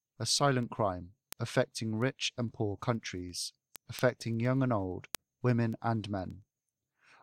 a silent crime affecting rich and poor countries, affecting young and old, women and men.